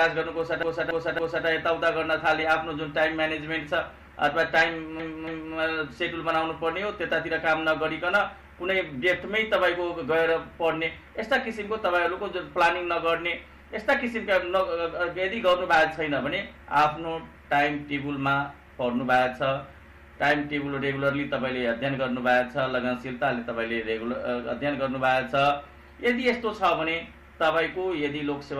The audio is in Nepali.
क्लास गर्नुको सट्टा यताउता गर्न थाले आफ्नो जुन टाइम म्यानेजमेन्ट छ अथवा टाइम सेड्युल बनाउनु पर्ने हो त्यतातिर काम नगरिकन कुनै डेथमै तपाईँको गएर पढ्ने यस्ता किसिमको तपाईँहरूको जुन प्लानिङ नगर्ने यस्ता किसिमका न यदि गर्नुभएको छैन भने आफ्नो टाइम टेबलमा पढ्नु छ टाइम टेबल रेगुलरली तपाईँले अध्ययन गर्नुभएको छ लगनशीलताले तपाईँले रेगुलर अध्ययन गर्नुभएको छ यदि यस्तो छ भने तपाईँको यदि लोकसेवामा